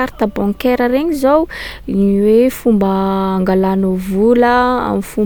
carte bancaire regny zao, ny hoe fomba angalanao vola am'fomba